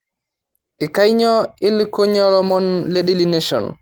kainyio ilukuny oolomon le daily nation